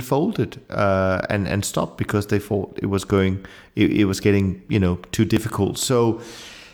folded uh, and and stopped because they thought it was going, it, it was getting you know too difficult. So